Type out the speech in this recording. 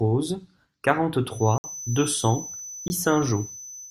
quarante-trois, deux cents Yssingeaux